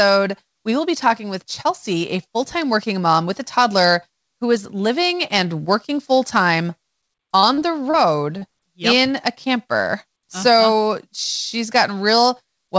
we will be talking with Chelsea, a full time working mom with a toddler who is living and working full time on the road yep. in a camper. Uh-huh. So she's gotten real.